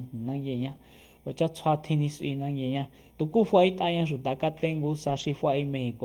nanguiña kuacha tsjua tjinis'ui nanguiña tuku fa'e'taña xuta katengu sa xi fa'e mejico